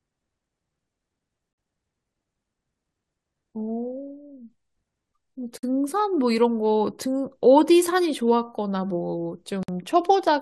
어, 그럼 등산 뭐 이런 거, 등, 어디 산이 좋았거나 뭐 좀 초보자가